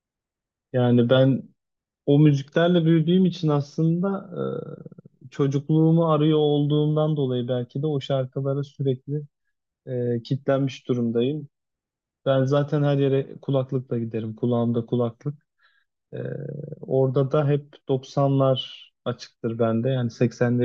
yani ben o müziklerle büyüdüğüm için aslında e, çocukluğumu arıyor olduğumdan dolayı belki de o şarkılara sürekli e, kitlenmiş durumdayım. Ben zaten her yere kulaklıkla giderim. Kulağımda kulaklık. Ee, orada da hep 90'lar açıktır bende. Yani 80'leri